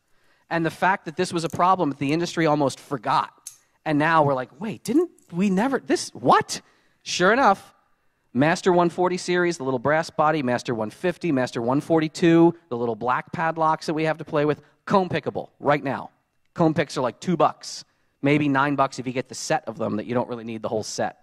And the fact that this was a problem that the industry almost forgot. And now we're like, wait, didn't we never, this, what? Sure enough, Master 140 series, the little brass body, Master 150, Master 142, the little black padlocks that we have to play with, comb pickable right now. Comb picks are like two bucks, maybe nine bucks if you get the set of them that you don't really need the whole set.